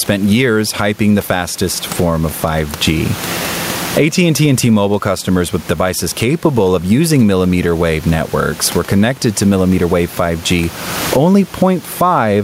spent years hyping the fastest form of 5G. AT&T and T-Mobile customers with devices capable of using millimeter wave networks were connected to millimeter wave 5G only 0.5%